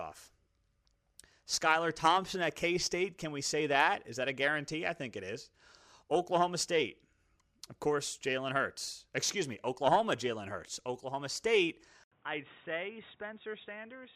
off. Skylar Thompson at K State, can we say that? Is that a guarantee? I think it is. Oklahoma State, of course, Jalen Hurts. Excuse me, Oklahoma, Jalen Hurts. Oklahoma State, I'd say Spencer Sanders,